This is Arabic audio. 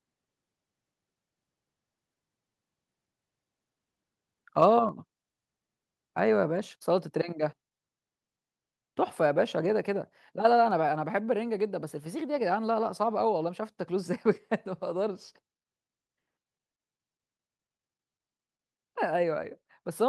اه ايوه يا باشا سلطه رنجه تحفه يا باشا كده كده لا لا لا انا ب... انا بحب الرنجه جدا بس الفسيخ دي يا جدعان لا لا صعب قوي والله مش عارف تاكلوه ازاي بجد ما اقدرش ايوه ايوه بس انا